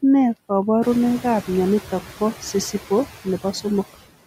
nee kabarunoik ap mionitok po sisipo nepo somok ?